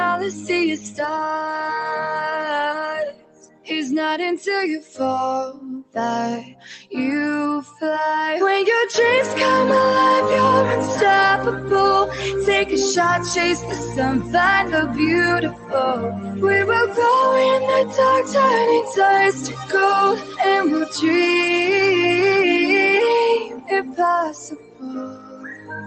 all I see is stars It's not until you fall that you fly When your dreams come alive, you're unstoppable Take a shot, chase the sun, find the beautiful We will glow in the dark, turning dust to go